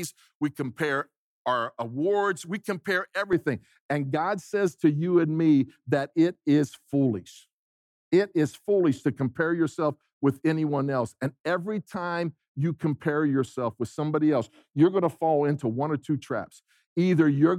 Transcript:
we compare our awards, we compare everything. And God says to you and me that it is foolish. It is foolish to compare yourself with anyone else. And every time you compare yourself with somebody else, you're going to fall into one or two traps. Either you're